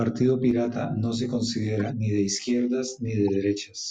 Partido Pirata no se considera ni de izquierdas ni de derechas.